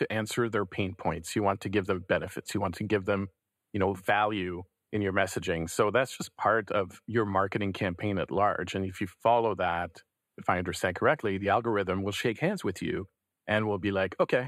to answer their pain points. You want to give them benefits. You want to give them, you know, value in your messaging. So that's just part of your marketing campaign at large. And if you follow that, if I understand correctly, the algorithm will shake hands with you and will be like, okay,